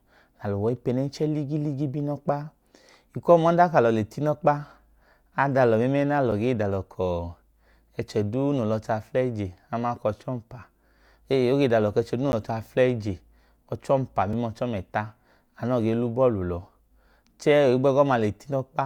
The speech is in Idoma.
alọ wẹ ayipẹnẹchẹ ligiligi ba inọkpa a. Eko ọma adanka alọ le ta inọkpa, ada alọ mẹmla ẹnẹ alọ gee da alọ ka, ọchẹ duu noo lẹ ọchẹ aflẹyi je aman ka ọchẹ ọmpa, e e, e gee da alọ ka, ọchẹ duu noo lẹ ọchẹ aflẹyi je, anọọ gee la ubọọlu lẹ ọọ. Chẹẹ ohigbu ẹgọma, a le ta inọkpa,